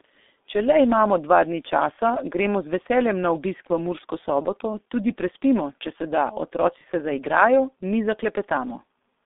Če le imamo dva dni časa, gremo z veseljem na obisk v Mursko Soboto, tudi prespimo, če se da, otroci se zaigrajo, mi zaklepetamo.